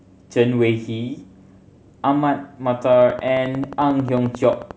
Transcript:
Chen Wen Hsi Ahmad Mattar and Ang Hiong Chiok